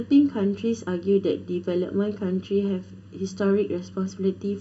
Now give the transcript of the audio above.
countries argue that developed country have historic responsibility